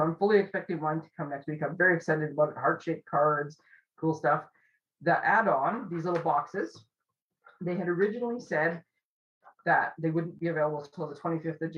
I'm fully expecting one to come next week. I'm very excited about Heart shaped cards, cool stuff. The add on, these little boxes, they had originally said that they wouldn't be available until the 25th of